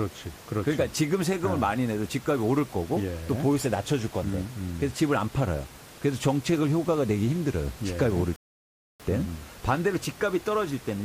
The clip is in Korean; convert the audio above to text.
그렇지. 그렇죠. 그러니까 지금 세금을 네. 많이 내도 집값이 오를 거고 예. 또 보유세 낮춰줄 건데 음, 음. 그래서 집을 안 팔아요. 그래서 정책을 효과가 되기 힘들어요. 집값이 예. 오를 땐 음. 반대로 집값이 떨어질